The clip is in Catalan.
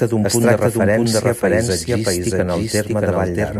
Es tracta d'un punt de referència paisatgístic en el terme